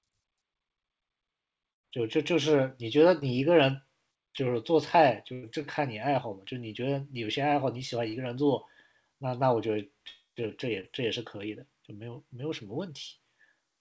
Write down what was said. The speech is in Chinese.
就这就就是你觉得你一个人就是做菜，就是这看你爱好嘛。就你觉得你有些爱好你喜欢一个人做，那那我觉得这这也这也是可以的，就没有没有什么问题。